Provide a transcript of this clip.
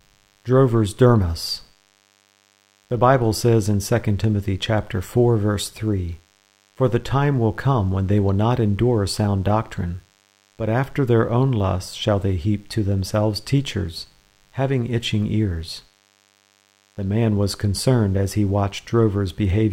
drover's dermis. The Bible says in 2 Timothy chapter 4 verse 3, for the time will come when they will not endure sound doctrine, but after their own lusts shall they heap to themselves teachers, having itching ears. The man was concerned as he watched Drover's behavior.